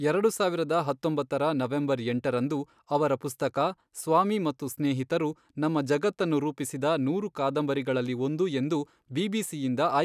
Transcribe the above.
ಎರಡು ಸಾವಿರದ ಹತ್ತೊಂಬತ್ತರ ನವೆಂಬರ್ ಎಂಟರಂದು, ಅವರ ಪುಸ್ತಕ, ಸ್ವಾಮಿ ಮತ್ತು ಸ್ನೇಹಿತರು, ನಮ್ಮ ಜಗತ್ತನ್ನು ರೂಪಿಸಿದ ನೂರು ಕಾದಂಬರಿಗಳಲ್ಲಿ ಒಂದು ಎಂದು ಬಿಬಿಸಿಯಿಂದ